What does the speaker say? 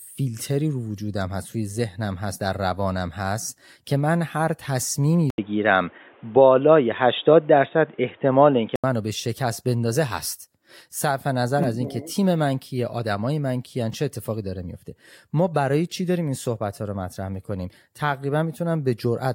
فیلتری رو وجودم هست توی ذهنم هست در روانم هست که من هر تصمیمی بگیرم بالای 80 درصد احتمال اینکه منو به شکست بندازه هست صرف نظر از اینکه تیم من کیه آدمای من کیان چه اتفاقی داره میفته ما برای چی داریم این صحبت ها رو مطرح میکنیم تقریبا میتونم به جرئت